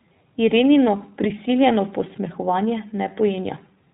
Irenino prisiljeno posmehovanje ne pojenja.